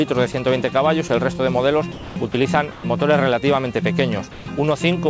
litros de 120 caballos, el resto de modelos utilizan motores relativamente pequeños, 1,5,